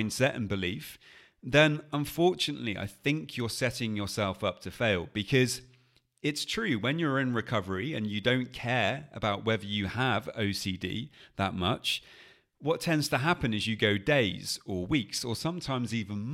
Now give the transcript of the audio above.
mindset and belief then unfortunately I think you're setting yourself up to fail because it's true when you're in recovery and you don't care about whether you have OCD that much what tends to happen is you go days or weeks or sometimes even